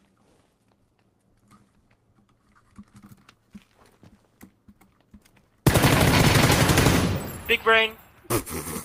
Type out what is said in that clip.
Big brain.